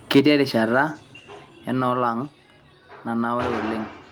ketii erishata enoolong' nanaure oleng'